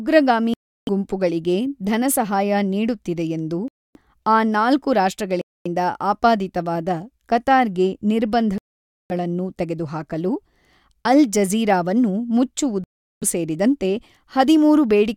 ಉಗ್ರಗಾಮಿ ಗುಂಪುಗಳಿಗೆ ಧನಸಹಾಯ ನೀಡುತ್ತಿದೆಯೆಂದು ಆ ನಾಲ್ಕು ರಾಷ್ಟ್ರಗಳಿಂದ ಆಪಾದಿತವಾದ ಕತಾರ್‌ಗೆ ನಿರ್ಬಂಧಗಳನ್ನು ತೆಗೆದುಹಾಕಲು ಅಲ್ ಜಜೀರಾವನ್ನು ಮುಚ್ಚುವುದು ಸೇರಿದಂತೆ ಹದಿಮೂರು